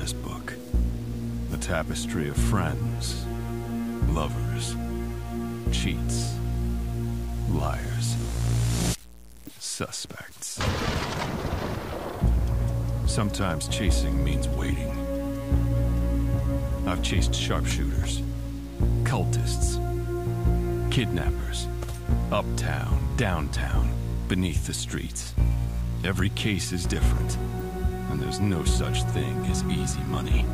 book, the tapestry of friends, lovers, cheats, liars, suspects. Sometimes chasing means waiting. I've chased sharpshooters, cultists, kidnappers, uptown, downtown, beneath the streets. Every case is different, and there's no such thing as easy money.